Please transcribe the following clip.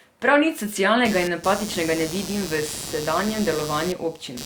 Prav nič socialnega in empatičnega ne vidim v sedanjem delovanju občin.